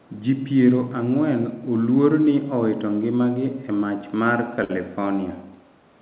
Ji piero ng'wen oluor ni owito ngimagi e mach mar California